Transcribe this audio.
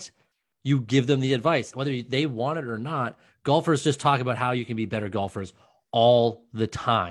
you give them the advice, whether they want it or not. Golfers just talk about how you can be better golfers all the time.